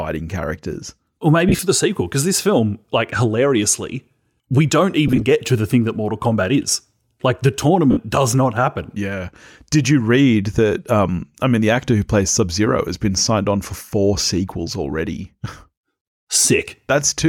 fighting characters. Or maybe for the sequel, because this film, like hilariously, we don't even get to the thing that Mortal Kombat is. Like the tournament does not happen. Yeah. Did you read that? Um, I mean, the actor who plays Sub Zero has been signed on for four sequels already. Sick. That's too.